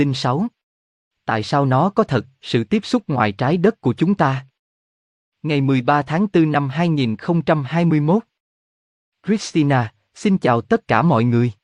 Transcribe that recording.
Tại sao nó có thật, sự tiếp xúc ngoài trái đất của chúng ta? Ngày 13 tháng 4 năm 2021. Christina, xin chào tất cả mọi người.